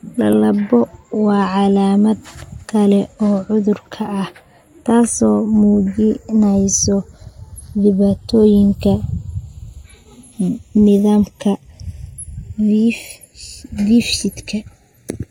Lalabbo waa calaamad kale oo cudurka ah, taas oo muujinaysa dhibaatooyinka nidaamka dheefshiidka.